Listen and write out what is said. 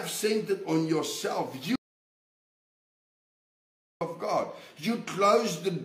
centered on yourself, you of God. You close the